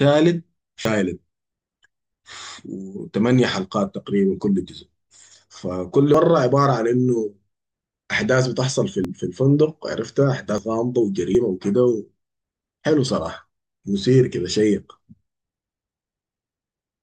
والثالث في تايلاند وثمانية حلقات تقريبا كل جزء فكل مرة عبارة عن انه احداث بتحصل في ال- في الفندق عرفتها احداث غامضه وجريمه وكده و- حلو صراحه مثير كده شيق